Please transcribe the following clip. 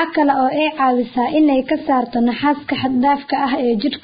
kale oo ay caawisaa in ay ka saarto naxaasta xad-dhaafka ah ee jidhka.